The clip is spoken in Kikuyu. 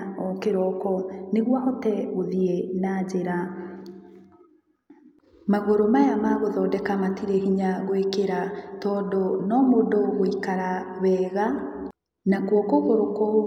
o kĩroko nĩguo ahote gũthiĩ na njĩra. Magũrũ maya magũthondeka matirĩ hinya gwĩkĩra tondũ no mũndũ gũikara wega, nakuo kũgũrũ kũu